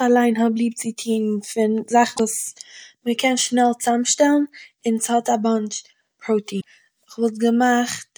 אליין האב ליב צו טון פון זאכן וואס מ'קען שנעל צאמשטעלן און ס'האט א באנטש פראטין איך וואלט געמאכט